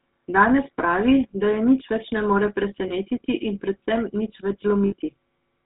Danes pravi, da je nič več ne more presenetiti in predvsem nič več zlomiti.